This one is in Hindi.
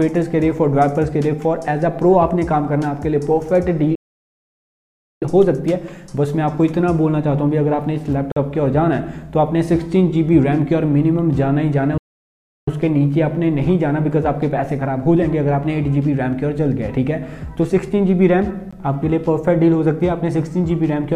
क्रिएटर्स के लिए फॉर ड्राइवर्स के लिए फॉर एज अ प्रो आपने काम करना आपके लिए परफेक्ट डील हो सकती है बस मैं आपको इतना बोलना चाहता हूँ कि अगर आपने इस लैपटॉप की ओर जाना है तो आपने सिक्सटीन जी बी रैम की और मिनिमम जाना ही जाना है उसके नीचे आपने नहीं जाना बिकॉज आपके पैसे खराब हो जाएंगे अगर आपने एट जी बी रैम की ओर चल गया ठीक है तो सिक्सटीन जी बी रैम आपके लिए परफेक्ट डील हो सकती है आपने सिक्सटीन जी बी रैम की